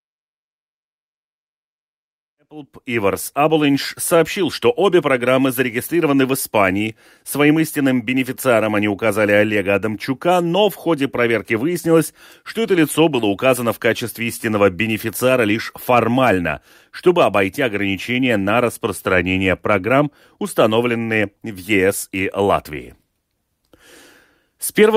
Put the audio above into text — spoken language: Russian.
по электронным СМИ. Председатель Нэплп Иварс Аболинч сообщил, что обе программы зарегистрированы в Испании. Своим истинным бенефициаром они указали Олега Адамчука, но в ходе проверки выяснилось, что это лицо было указано в качестве истинного бенефициара лишь формально, чтобы обойти ограничения на распространение программ, установленные в ЕС и Латвии. С 1